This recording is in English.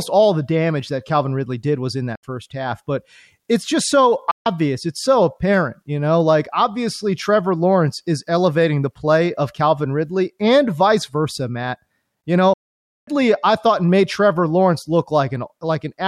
all the damage that Calvin Ridley did was in that first half but it's just so obvious. It's so apparent, you know. Like obviously, Trevor Lawrence is elevating the play of Calvin Ridley, and vice versa, Matt. You know, Ridley, I thought made Trevor Lawrence look like an like an